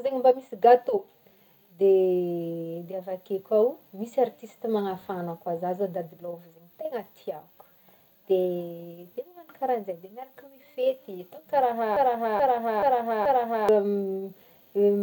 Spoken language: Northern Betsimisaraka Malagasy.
zegny mbô misy gateau de avy ake kô misy artiste magnafana koa, za zao Dadi love zegny tegna tiako, de- de magnagno karaha zegny, de miaraka mifety, atao karaha-